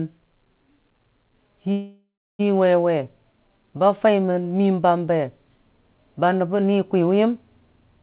hii waiwe, ba famən miim bambe ba nəbə nikwiwiyə